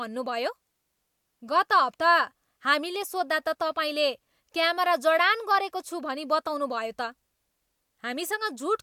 भन्नुभयो? गत हप्ता हामीले सोध्दा त तपाईँले क्यामेरा जडान गरेको छु भनी बताउनुभयो त? हामीसँग झुट